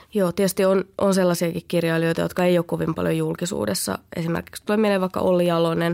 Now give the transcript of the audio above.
Joo, tietysti on, on sellaisiakin kirjailijoita, jotka ei ole kovin paljon julkisuudessa. Esimerkiksi tulee mieleen vaikka Olli Jalonen,